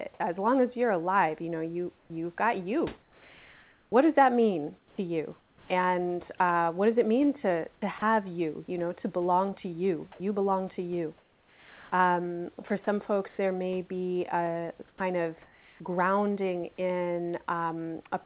as long as you're alive, you know, you, you've got you. What does that mean to you? and uh, what does it mean to to have you you know to belong to you you belong to you um, for some folks there may be a kind of grounding in um, a